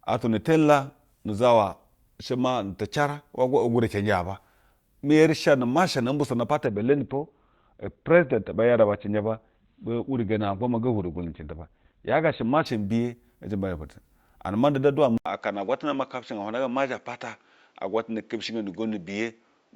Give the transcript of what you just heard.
atwa na teni la uzawa she maa nu tecara, hwuye go e gwurecenji a-j ba eri sha nu masha na oo mbiso na pata be teni po. Upresident, bu iyere aba ɛɛnjɛ aba bo wurigeni ma gba maa he hwuri gwulo na cɛnjɛ ta aba. Yaa ga shɛ masha mi biye ezhe ne apata. Ma nda du aduwa maa akana agwa tana ma kapeshengana uhwajna goma zha pata, agwatana kepishingeni ugondu biye,